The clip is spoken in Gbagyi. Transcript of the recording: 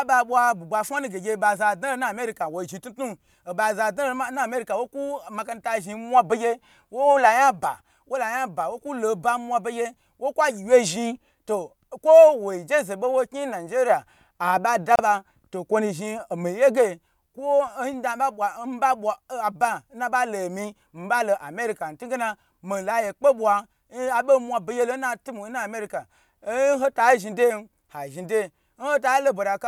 ba bwa bugba fwa nu ge gye ba za dna lo na america woi zhi knu knu oba za dna lo america wo ku makata zhni n mwa be gye woi la yan ba wo ku lo oba mwa be gye wokwa gyi wye zhni to kwo wo jeze be wo kni nigeria aba da ba to okwo nu zhi ya ye ge kwo nge nna bwa nmi ba bwa aba nnaba lo nmi nmalo america nu ntugena mila be ye kpe bwa n abo mwa begye lo n natu mu nna america nnnta zhni degen ha zhni deye nho ta lo bwa da ka